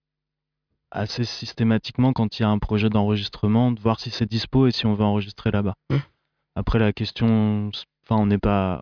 assez systématiquement quand il y a un projet d'enregistrement de voir si c'est dispo et si on veut enregistrer là-bas. Mm. Après la question, enfin on n'est pas,